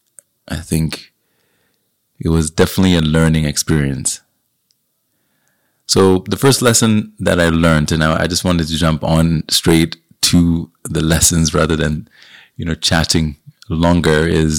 I think it was definitely a learning experience. So, the first lesson that I learned, and I just wanted to jump on straight to the lessons rather than, you know, chatting longer, is